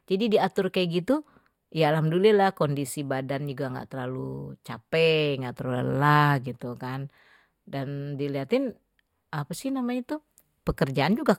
jadi diatur kayak gitu ye alhamdulillah kondisi badan juga enggak terlalu capek enggak terlalu lelah gitu kan dan dilihatin apa sih namanya itu pekerjaan juga